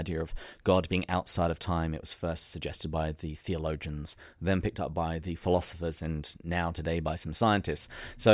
idea of God being outside of time, it was first suggested by the theologians, then picked up by the philosophers, and now today by some scientists. So